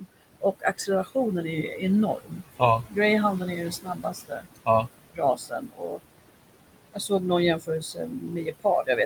Och accelerationen är ju enorm. Ja. Greyhounden är ju den snabbaste ja. rasen. Och jag såg någon jämförelse med gepard, jag vet inte.